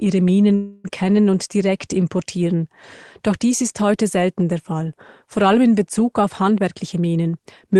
ihre Minen kennen und direkt importieren. Doch dies ist heute selten der Fall, vor allem in Bezug auf handwerkliche Minen.